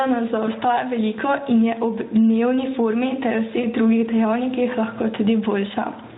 ne zaostaja veliko in je ob dnevni formi ter vseh drugih dejavnikih lahko tudi boljša.